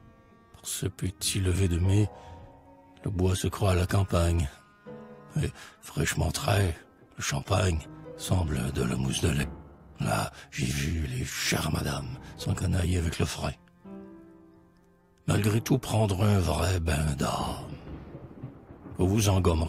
Pour ce petit lever de mai, le bois se croit à la campagne. Et, fraîchement trait, le champagne semble de la mousse de lait. Là, j'ai vu les chères madames s'encanailler avec le frais. Malgré tout, prendre un vrai bain d'âme. Vous vous engommerez